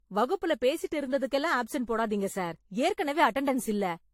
வகுப்புல பேசிட்டு இருந்ததுக்கெல்லாம் ஆப்சென்ட் போடாதீங்க சார், ஏற்கனவே அட்டெண்டன்ஸ் இல்ல.